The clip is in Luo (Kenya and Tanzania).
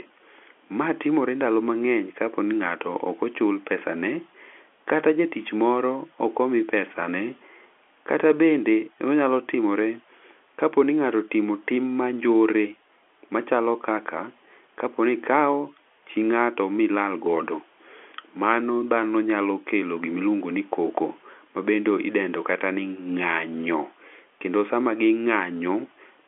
Matimore ndalo mang'eny kapo ni ng'ato ok ochul pesa ne, kata jatich moro ok omi pesa ne, kata bende e onyalo timore, kapo ni ng'ato timo tim manjore machalo kaka, kapo ni ikao chi ng'ato milal godo. Mano dhano nyalo kelo gi miluongo ni koko, ma bendo idendo kata ni ng'anyo. Kendo sama ging'anyo,